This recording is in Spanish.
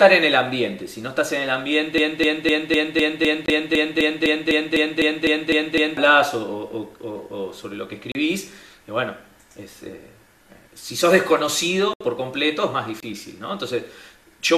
estar en el ambiente. Si no estás en el ambiente, hablas o, o- o- o sobre lo que escribís. Y bueno, es, eh, si sos desconocido por completo es más difícil, ¿no? Entonces, Yo,